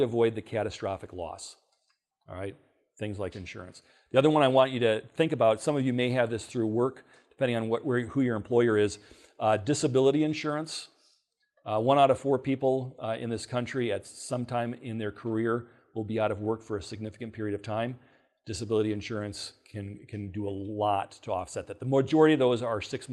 avoid the catastrophic loss? All right, things like insurance. The other one I want you to think about some of you may have this through work, depending on what, where, who your employer is uh, disability insurance. Uh, one out of four people uh, in this country at some time in their career will be out of work for a significant period of time. Disability insurance can, can do a lot to offset that. The majority of those are six